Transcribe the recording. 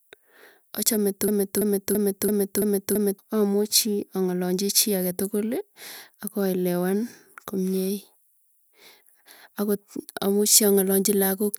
achame tugen amuchi ang'alalchi chii age tukul, akoelewan komie. Akot amuu siong'ololchi laak